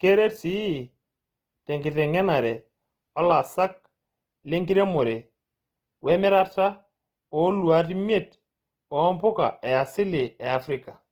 Keret sii tenkiteng'enare olasak lenkiremore wemirata ooluat miet oo mpuka easili eafrika.